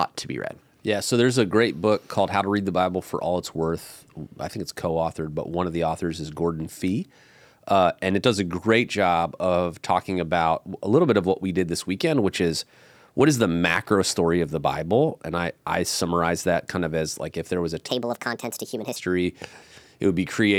ought to be read? Yeah, so there's a great book called How to Read the Bible for All It's Worth. I think it's co authored, but one of the authors is Gordon Fee. Uh, and it does a great job of talking about a little bit of what we did this weekend, which is what is the macro story of the Bible? And I, I summarize that kind of as like if there was a table of contents to human history, it would be creation,